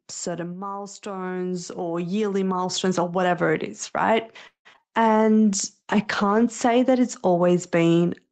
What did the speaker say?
certain milestones or yearly milestones or whatever it is, right? And I can't say that it's always been